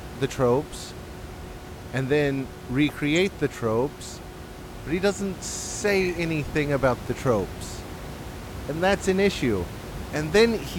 the tropes and then recreate the tropes, but he doesn't say anything about the tropes. And that's an issue. And then he